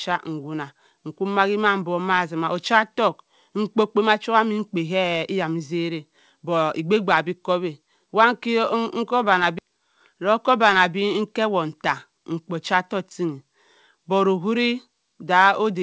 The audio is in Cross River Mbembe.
nnko wagho ka obok mazima ochaọttọhk m. kpa-kpa muchu a mi mkpa mẹ iyamizett-a but agbh bẹ bi kọp-a wakinn no kko oanna bi etewott ntta m’kpa ocha ọttọuk ting-a but owuri ma